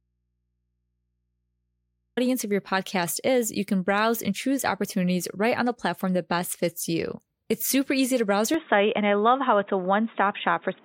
audience of your podcast is, you can browse and choose opportunities right on the platform that best fits you. It's super easy to browse your site, and I love how it's a one stop shop for